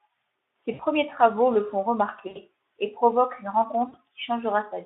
Ces premiers travaux le font remarquer et provoquent une rencontre qui changera sa